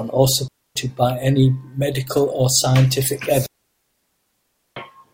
or supported by any medical or scientific